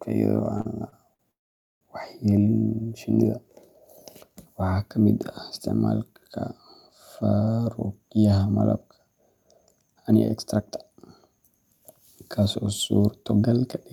iyadoo aan la waxyeelleynin shinnida waxaa ka mid ah isticmaalka faaruqiyaha malabka honey extractor, kaas oo suurtogal ka